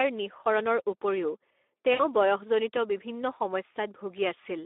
নিঃসৰণৰ উপৰিও তেওঁ বয়সজনিত বিভিন্ন সমস্যাত ভূগি আছিল।